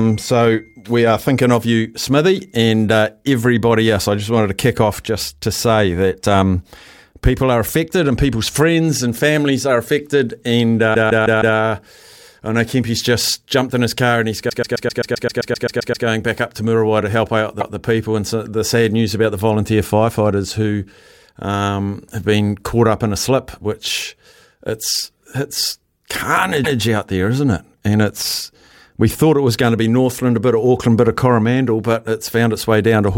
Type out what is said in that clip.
so we are thinking of you, Smithy, and uh, everybody else. I just wanted to kick off just to say that um, people are affected, and people's friends and families are affected. And uh, I know Kempy's just jumped in his car and he's going back up to Muriwai to help out the people. And so the sad news about the volunteer firefighters who um, have been caught up in a slip, which it's it's carnage out there, isn't it? And it's we thought it was going to be Northland, a bit of Auckland, a bit of Coromandel, but it's found its way down to